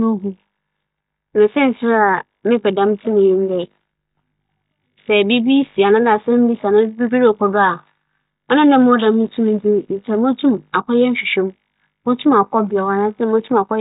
dze etu akͻ beebi a mepɛ dɛ mokͻ biara a, megye dzi dɛ ͻbͻboa me papaapa osiandɛ, mohwɛ wimu a ndzɛmba pii na muhu na nkyɛ mutum mutu kͻ sor a, nkyɛ motum m'akͻ sosͻ sor bea Nyankopͻn ͻwͻ na ndzɛmba a etwa noho ehyia nyinara. Afei so, mobotum akͻ beebiara mepɛ dɛ mokͻ